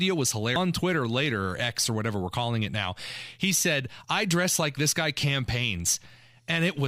video was hilarious on Twitter later or X or whatever we're calling it now. He said, "I dress like this guy campaigns," and it was